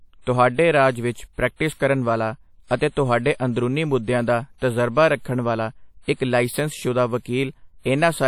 ਤੁਹਾਡੇ ਰਾਜ ਵਿੱਚ ਪ੍ਰੈਕਟਿਸ ਕਰਨ ਵਾਲਾ ਅਤੇ ਤੁਹਾਡੇ ਅੰਦਰੂਨੀ ਮੁੱਦਿਆਂ ਦਾ ਤਜਰਬਾ ਰੱਖਣ ਵਾਲਾ ਇੱਕ ਲਾਇਸੰਸਸ਼ੁਦਾ ਵਕੀਲ ਇਨ੍ਹਾਂ ਸਾਰੇ